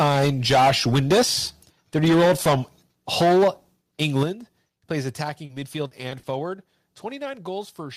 sign Josh Windass, 30 year old from Hull, England. He plays attacking midfield and forward. 29 goals for